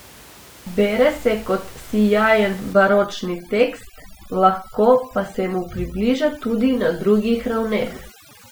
Bere se kot sijajen baročni tekst, lahko pa se mu približa tudi na drugih ravneh.